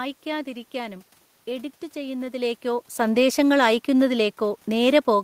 വായിക്കാതിരിക്കാനും എഡിറ്റുചെയ്യുന്നതിലേക്കോ സന്ദേശങ്ങൾ അയക്കുന്നതിലേക്കോ നേരെ